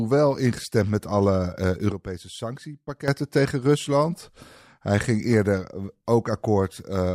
wel ingestemd met alle Europese sanctiepakketten tegen Rusland. Hij ging eerder ook akkoord